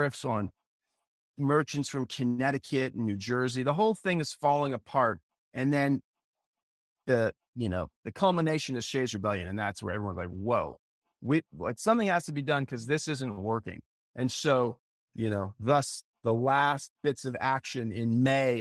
on merchants from Connecticut and New Jersey. The whole thing is falling apart, and then the you know the culmination is Shays Rebellion, and that's where everyone's like, "Whoa, we like something has to be done because this isn't working." And so you know, thus the last bits of action in May